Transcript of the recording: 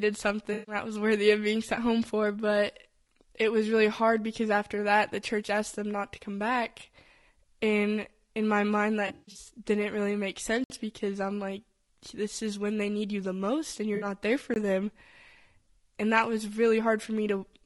did something that was worthy of being sent home for. But it was really hard because after that, the church asked them not to come back. And in my mind, that just didn't really make sense because I'm like, this is when they need you the most and you're not there for them. And that was really hard for me to